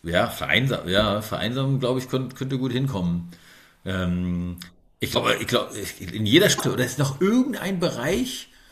ja, vereinsam. Ja, vereinsamen, glaube ich, könnt, könnte gut hinkommen. Ähm, ich glaube, ich glaube, in jeder Sparte oder ist noch irgendein Bereich,